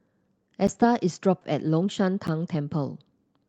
Esta is dropping at Long Shan Tang Temple